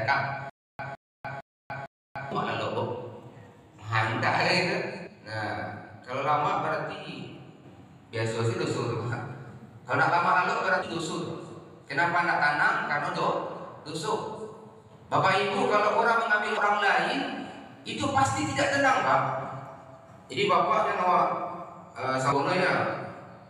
lama lalu bu, hantar nah, ya, gitu. Nah, kalau lama berarti biasa sih dosa. Kalau nak lama lalu berarti itu dosa. Kenapa nak tanam? Karena Tusuk. Bapak Ibu, kalau orang mengambil orang lain, itu pasti tidak tenang, Pak. Jadi Bapak dan awak uh, e, sampurna ya,